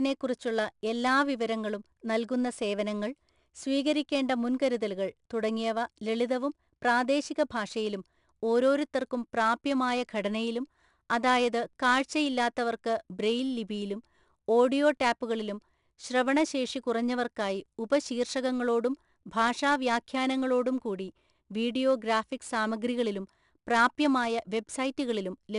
പത്തൊന്‍പതിനെക്കുറിച്ചുള്ള എല്ലാ വിവരങ്ങളും, നൽകുന്ന സേവനങ്ങള്‍, സ്വീകരിക്കേണ്ട മുന്‍കരുതലുകള്‍ തുടങ്ങിയവ ലളിതവും പ്രാദേശിക ഭാഷയിലും ഓരോരുത്തർക്കും പ്രാപ്യമായ ഘടനയിലും, അതായത് കാഴ്ച്ച ഇല്ലാത്തവര്‍ക്ക് ബ്രെയ്ലി ലിപിയിലും, ഓഡിയോ ടേപ്പുകളിലും, ശ്രവണ ശേഷി കുറഞ്ഞവർക്കായി ഉപശീർഷകങ്ങളോടും ഭാഷാ വ്യഖ്യാനങ്ങളോടും കൂടി വിഡിയോ ഗ്രാഫിക് സാമഗ്രികളിലും പ്രാപ്യമായ വെബ് സൈറ്റുകളിലും